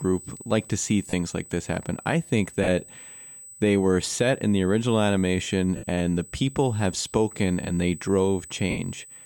group like to see things like this happen. I think that they were set in the original animation and the people have spoken and they drove change.